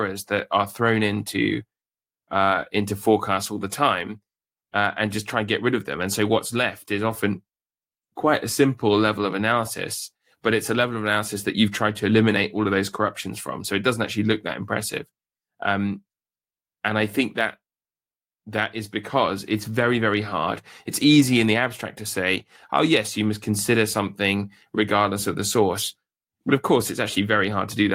errors that are thrown into uh, into forecasts all the time uh, and just try and get rid of them. And so what's left is often quite a simple level of analysis, but it's a level of analysis that you've tried to eliminate all of those corruptions from. So it doesn't actually look that impressive. Um, and I think that that is because it's very, very hard. It's easy in the abstract to say, oh, yes, you must consider something regardless of the source. But of course, it's actually very hard to do